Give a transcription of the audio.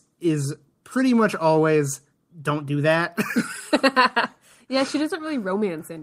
is pretty much always, don't do that. yeah, she doesn't really romance